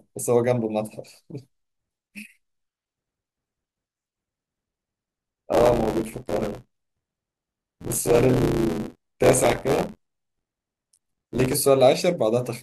بس هو جنبه المتحف أه موجود في القاهرة ده السؤال التاسع كده ليك السؤال العاشر بعدها